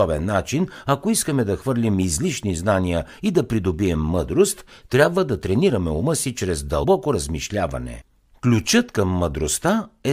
подобен начин, ако искаме да хвърлим излишни знания и да придобием мъдрост, трябва да тренираме ума си чрез дълбоко размишляване. Ключът към мъдростта е